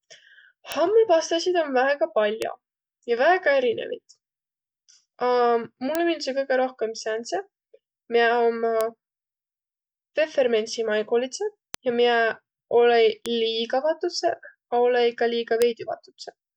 hambapastasit om väega pall'o ja väega erinevit. A mullõ miildüseq kõgõ rohkõmb säändseq, miä ommaq vehvermendsimaigulidsõq ja miä olõ-i liiga vatudsõq, a olõ-i ka liiga veidüvatudsõq.